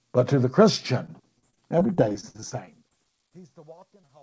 But to the Christian, every day's the same. He's to walk in